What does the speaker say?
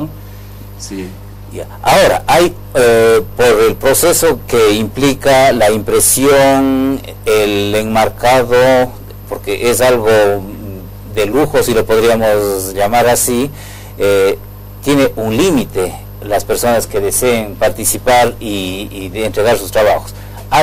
Sí. Ahora, hay eh, por el proceso que implica la impresión, el enmarcado, porque es algo mm, de lujo, si lo podríamos llamar así, eh, tiene un límite las personas que deseen participar y, entregar sus trabajos.